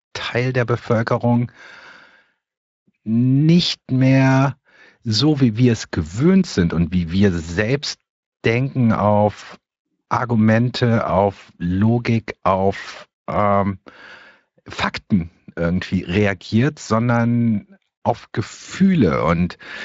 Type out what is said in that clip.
Teil der Bevölkerung nicht mehr so, wie wir es gewöhnt sind und wie wir selbst denken auf Argumente, auf Logik, auf ähm, Fakten irgendwie reagiert, sondern auf Gefühle. Und